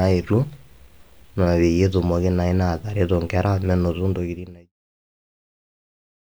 naayetuo nindim atareto menoto naa mbukui